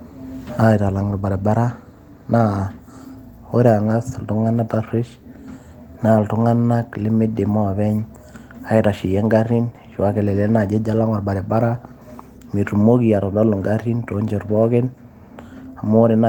aitalang' orbaribara naa ore ang'as iltung'anak tarruesh naa iltung'anak limidim openy aitasheyie ing'arrin ashua kelelek naaji ejo alang orbaribara metumoki atodolu ing'arrin tonchot pookin amu ore